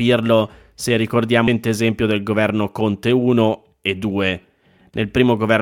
capirlo se ricordiamo recente esempio del governo Conte 1 e 2. Nel primo governo